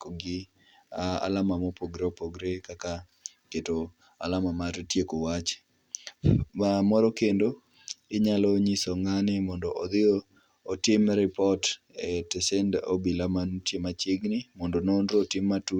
gi alama mopogore opogore kaka keto alama mar tieko wach. Moro kendo inyalo nyiso ngani mondo odhi otim ripot e tesend obila mantie machiegni mondo nonro otim matut